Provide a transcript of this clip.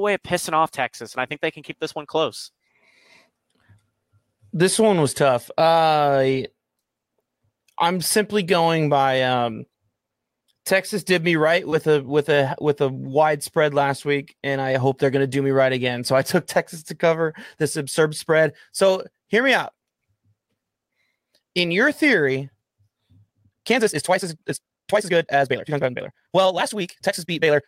way of pissing off Texas and I think they can keep this one close. This one was tough. Uh I'm simply going by um Texas did me right with a with a with a wide spread last week, and I hope they're going to do me right again. So I took Texas to cover this absurd spread. So hear me out. In your theory, Kansas is twice as is twice as good as Baylor, two times better than Baylor. Well, last week Texas beat Baylor